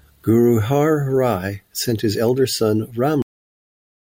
Guru Har Rai sent his elder son Ram